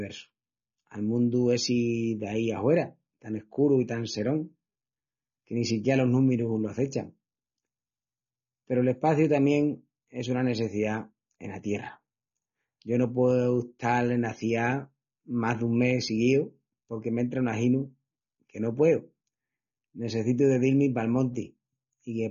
universu. Al mundu essi daí ahuera tan escuru i tan serón, que ni siquiá los númirus lo acechan. Peru l'espaciu tamién es una nesseciá ena tierra. Yo no pueu estal ena ciá más dun mes siguíu porque m'entra un aginu que no pueu. Nessecitu de dil-mi pal monti i